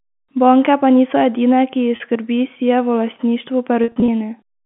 Banke pa niso edine, ki jih skrbi Sijevo lastništvo v Perutnini.